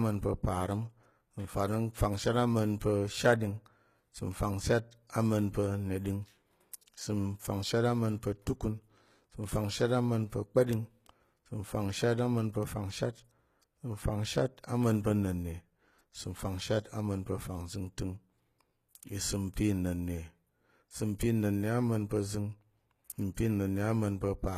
ama̱n pa̱ parəm, isəm fangshat ama̱n pa̱ shatɗing, isəm fangshat ama̱n pa̱ neɗing, isəm fangshat ama̱n pa̱ tukun, isəm fangshat ama̱n pa̱ kpa̱ɗing, isəm fangshat ama̱n pa̱ fangshat, isəm fangshat ama̱n pa̱ na̱nne, isəm fangshat ama̱n pa̱ fangzəngtəng isəm pi na̱nne ama̱n pa̱ zən, isəm pi na̱nne ama̱n pa̱